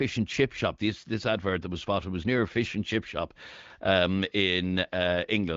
fish and chip shop. This this advert that was spotted was near a fish and chip shop um, in uh, England.